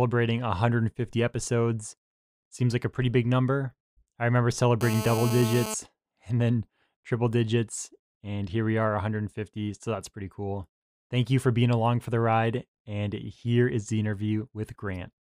celebrating 150 episodes. Seems like a pretty big number. I remember celebrating double digits and then triple digits. And here we are, 150. So that's pretty cool. Thank you for being along for the ride. And here is the interview with Grant.